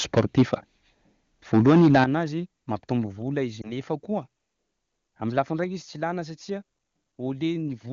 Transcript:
sportif. Voalohany ilana azy mampitombo vola izy nefa koa am'lafiny raiky izy tsy ilana satsia au lieu ny vola